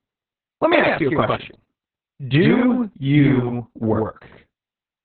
Let me ask you a question Do you work?